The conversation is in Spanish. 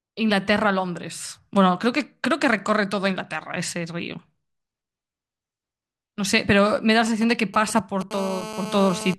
Inglaterra, Londres. Bueno, creo que, creo que recorre toda Inglaterra ese río. No sé, pero me da la sensación de que pasa por todo, por todos los sitios.